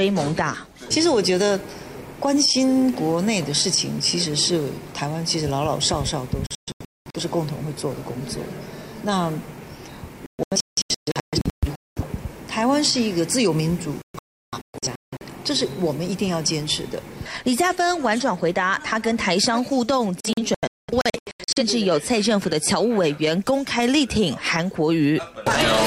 猛打。其实我觉得，关心国内的事情，其实是台湾，其实老老少少都是。都是共同会做的工作。那我们其实还是一句话：台湾是一个自由民主法治的国家，这是我们一定要坚持的。李嘉芬婉转回答，他跟台商互动精准到位，甚至有蔡政府的侨务委员公开力挺韩国瑜。